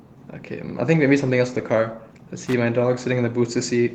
okay I think maybe something else in the car I see my dog sitting on the booster seat